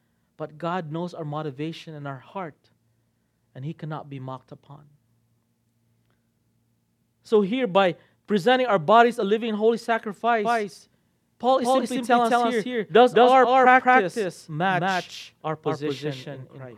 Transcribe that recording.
But God knows our motivation and our heart, and He cannot be mocked upon. So, here, by presenting our bodies a living and holy sacrifice, Paul is simply telling us here does our practice match our position in